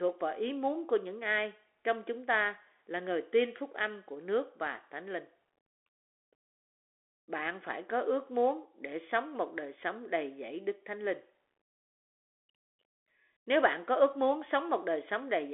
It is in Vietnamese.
thuộc vào ý muốn của những ai trong chúng ta là người tin phúc âm của nước và Thánh Linh bạn phải có ước muốn để sống một đời sống đầy dẫy Đức Thánh Linh. Nếu bạn có ước muốn sống một đời sống đầy